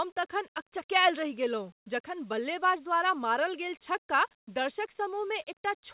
तखन अकचकायल रहि गेलहुँ जखन बल्लेबाज द्वारा मारल गेल छक्का दर्शक समूहमे एकटा